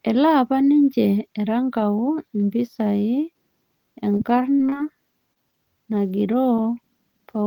Etalaa apa ninje erankau mpisai enkarna nagirooo